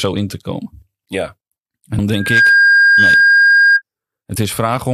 zo in te komen? Ja. En dan denk ik, nee. Het is vragen